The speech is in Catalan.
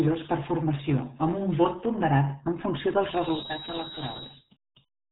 regidors per formació amb un vot ponderat en funció dels resultats electorals.